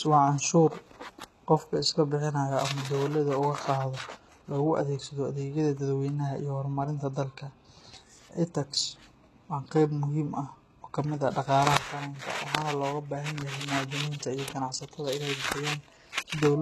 waa canshuur qofku iska bixiyo ama dowladda uga qaado si loogu adeegsado adeegyada dadweynaha iyo horumarinta dalka. Itax waa qayb muhiim ah oo ka mid ah dhaqaalaha qaranka, waxaana looga baahan yahay muwaadiniinta iyo ganacsatada inay bixiyaan si dowladdu